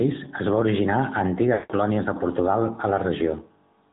d'ells es va originar a antigues colònies de Portugal a la regió.